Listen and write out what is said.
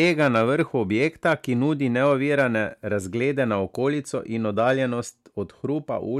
Lega na vrhu objekta, ki nudi neovirane razglede na okolico in oddaljenost od hrupa